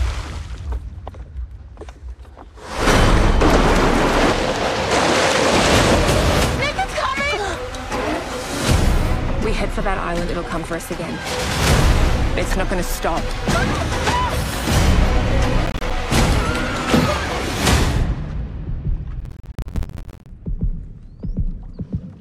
We head for that island, it'll come for us again. It's not gonna stop. Ah!